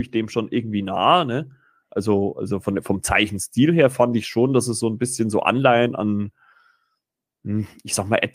dem schon irgendwie nahe, ne? Also, also von, vom Zeichenstil her fand ich schon, dass es so ein bisschen so Anleihen an, hm, ich sag mal,